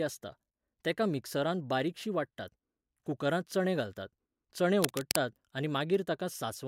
आसता, तेका मिक्सरान बारीकशी वाट्टात, कुकरांत चणे घालतात, चणे उकडटात आनी मागीर ताका सांसवां